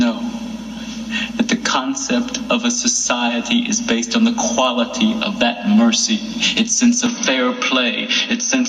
know that the concept of a society is based on the quality of that mercy, its sense of fair play, its sense